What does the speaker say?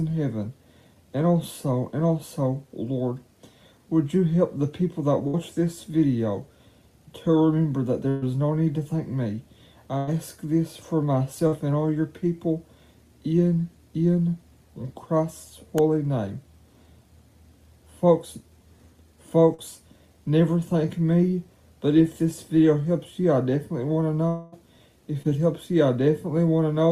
in heaven. And also, and also, Lord, would you help the people that watch this video to remember that there is no need to thank me. I ask this for myself and all your people in in Christ's holy name. Folks, folks, never thank me, but if this video helps you, I definitely want to know. If it helps you, I definitely want to know,